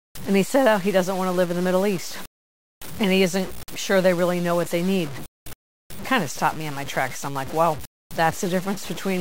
And he said, "Oh, he doesn't want to live in the Middle East." And he isn't sure they really know what they need. It kind of stopped me in my tracks. I'm like, "Wow, that's the difference between